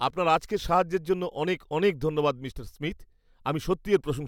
আপনার আজকের সাহায্যের জন্য অনেক অনেক ধন্যবাদ, মিঃ স্মিথ। আমি সত্যিই এর প্রশংসা